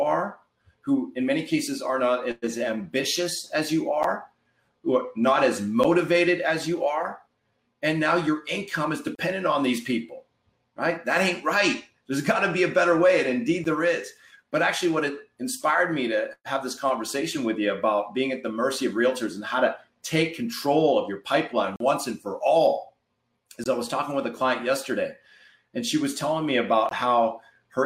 are, who in many cases are not as ambitious as you are, who are not as motivated as you are. And now your income is dependent on these people, right? That ain't right. There's got to be a better way. And indeed, there is. But actually, what it inspired me to have this conversation with you about being at the mercy of realtors and how to take control of your pipeline once and for all is I was talking with a client yesterday, and she was telling me about how her